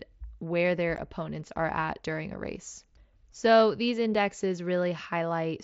where their opponents are at during a race. So, these indexes really highlight